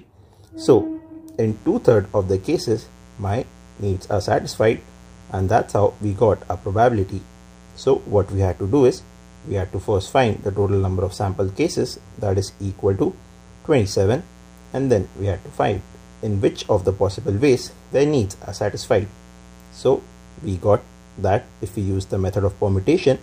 So in two-thirds of the cases my needs are satisfied and that's how we got a probability. So what we had to do is we had to first find the total number of sample cases that is equal to 27 and then we had to find in which of the possible ways their needs are satisfied. So we got that if we use the method of permutation,